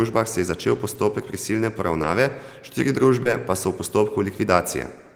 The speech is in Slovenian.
družbah se je začel postopek prisilne poravnave, štiri družbe pa so v postopku likvidacije.